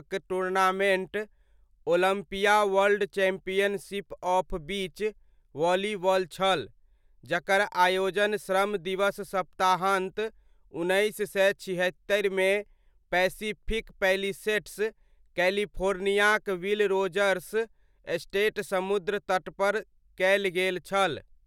Tournament, Olympia World Championship of Beach Volleyball छल, जकर आयोजन श्रम दिवस सप्ताहान्त, उन्नैस सय छिहत्तरिमे पैसिफिक पैलिसेड्स, कैलिफोर्नियाक विल रोजर्स स्टेट समुद्रतटपर कयल गेल छल।